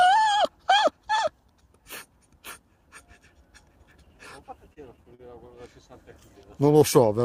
non lo so